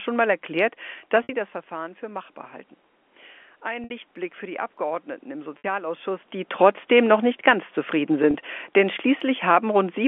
schon mal erklärt, dass sie das Verfahren für machbar halten. Ein Lichtblick für die Abgeordneten im Sozialausschuss, die trotzdem noch nicht ganz zufrieden sind. Denn schließlich haben rund